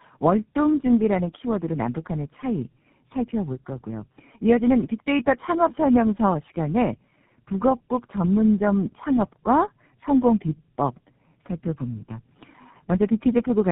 월동 준비라는 키워드로 남북한의 차이 살펴볼 거고요. 이어지는 빅데이터 창업 설명서 시간에 북어국 전문점 창업과 성공 비법 살펴봅니다. 먼저 비퀴즈 풀고